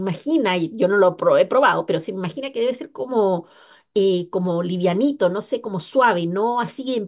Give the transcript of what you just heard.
imagina, y yo no lo pro- he probado, pero se me imagina que debe ser como, eh, como livianito, no sé, como suave, no así